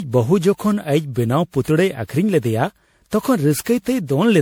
ᱵᱟᱹᱦᱩ ᱡᱚᱠᱷᱚᱱ ᱟᱹᱭᱤᱡ ᱵᱮᱱᱟᱣ ᱯᱩᱛᱲᱟᱹᱭ ᱟᱹᱠᱷᱨᱤᱧ ᱞᱮᱫᱮᱭᱟ ᱛᱚᱠᱷᱚᱱ ᱨᱟᱹᱥᱠᱟᱹᱛᱮᱭ ᱫᱚᱱ